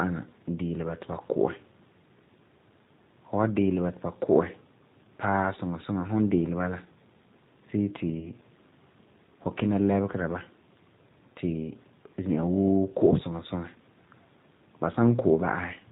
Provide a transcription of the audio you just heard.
diilɛ ba ti ba ku'ɛ, fu san diilɛ ba yi ba ku'ɛ ti ba san ku'ɛ paa suŋa suŋa see ti fu kina lɛbekera. Tu